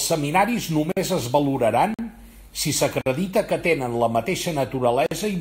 seminaris només es valoraran si s'acredita que tenen la mateixa naturalesa i